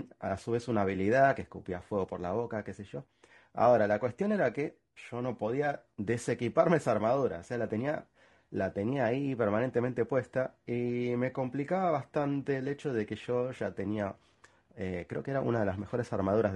a su vez una habilidad que escupía fuego por la boca, qué sé yo. Ahora, la cuestión era que yo no podía desequiparme esa armadura, o sea, la tenía, la tenía ahí permanentemente puesta y me complicaba bastante el hecho de que yo ya tenía eh, creo que era una de las mejores armaduras